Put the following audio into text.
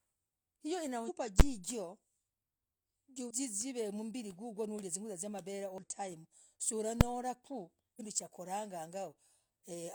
hiyo inaonyesha. mifupah, zizoo zimemmbirii. gugwo, suranyarakuu, kinduu. kurangangaaa. mwikizunguu,